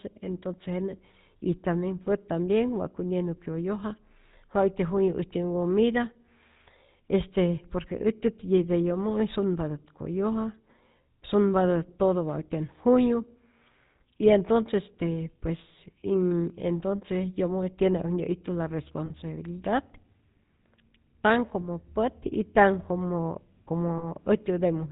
entonce jenä y tambien pät, tambien wa'ku nyenu kyoyoja, wa'ktyä juyu äjtyä ncomita, este por que äjtyä desde yomo'i sunpatät koyoja, sunpatät todo wa'tyän juyu y entonce este pues, nn- entonce yomo'i tiene wak nyä'ijtu la responsabilidad, tan como pät y tan como äjtyä de mujer,